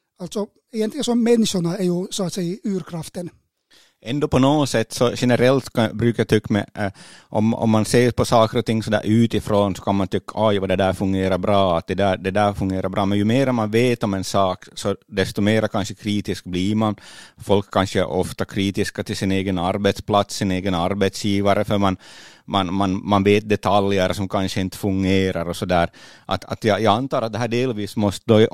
Alltså egentligen som människorna är ju så att säga urkraften ändå på något sätt så generellt kan, brukar jag tycka med, eh, om, om man ser på saker och ting så där utifrån så kan man tycka oj det där fungerar bra, att det där, det där fungerar bra. Men ju mer man vet om en sak så desto mer kanske kritisk blir man. Folk kanske är ofta kritiska till sin egen arbetsplats, sin egen arbetsgivare för man, man, man, man vet detaljer som kanske inte fungerar och sådär. Att, att jag, jag antar att det här delvis måste